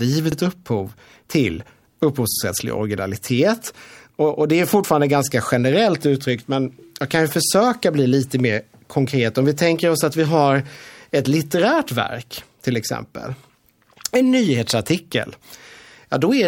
givit upphov till upphovsrättslig originalitet. Och, och, det är fortfarande ganska generellt uttryckt, men jag kan ju försöka bli lite mer konkret. Om vi tänker oss att vi har ett litterärt verk till exempel. En nyhetsartikel, ja då är